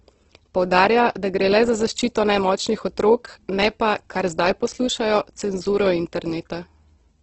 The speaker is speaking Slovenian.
Poudarja, da gre le za zaščito nemočnih otrok, ne pa, kar zdaj poslušajo, cenzuro interneta.